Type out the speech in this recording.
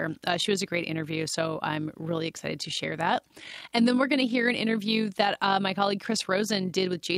Uh, she was a great interview, so I'm really excited to share that. And then we're going to hear an interview that uh, my colleague Chris Rosen did with